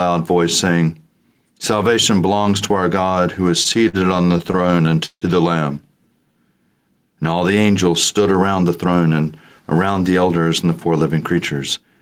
loud voice, saying, Salvation belongs to our God who is seated on the throne and to the Lamb. And all the angels stood around the throne and around the elders and the four living creatures